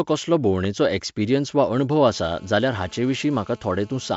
कसलो भोंवडेचो ऍक्सपिरियन्स वा अणभव आसा जाल्यार हाचे विशीं म्हाका थोडे तूं सांग